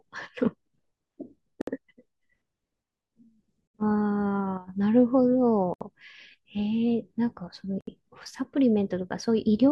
ああ、なるほど。へえなんかそのサプリメントとかそういう医療